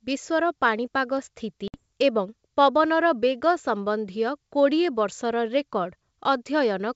ବିଶ୍ଵର ପାଣିପାଗ ସ୍ଥିତି ଏବଂ ପବନର ବେଗ ସମ୍ବନ୍ଧୀୟ କୋଡ଼ିଏ ବର୍ଷର ରେକର୍ଡ଼ ଅଧ୍ୟୟନ